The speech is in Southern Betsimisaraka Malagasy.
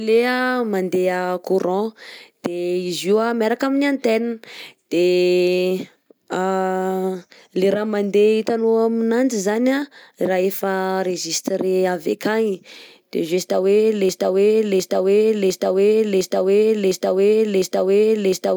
télé mandeha courant de izy io miaraka amin'antenne, de le raha mandeha hitanao aminanjy zany raha efa enregistrer avy akagny de juste hoe le